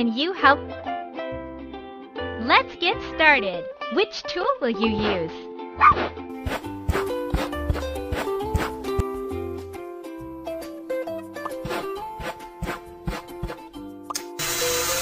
Can you help? Let's get started. Which tool will you use?